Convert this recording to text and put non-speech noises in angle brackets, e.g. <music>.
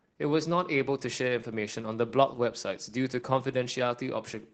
it was not able to share information on the blocked websites due to <unintelligible>